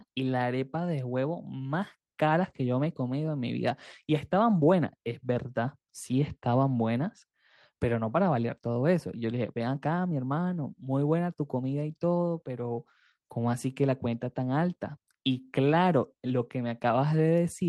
y la arepa de huevo más caras que yo me he comido en mi vida. Y estaban buenas, es verdad, sí estaban buenas, pero no para valer todo eso. Y Yo le dije, ven acá, mi hermano, muy buena tu comida y todo, pero ¿cómo así que la cuenta tan alta? Y claro, lo que me acabas de decir,